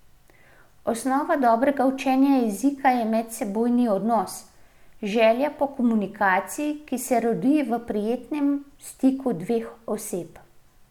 Osnova dobrega učenja jezika je medosebni odnos, želja po komunikaciji, ki se rodi v prijetnem stiku dveh oseb.